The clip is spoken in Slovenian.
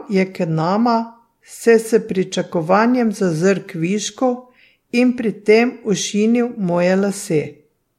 je k nama, se s pričakovanjem zazrl kvišku in pri tem ošinil moje lase.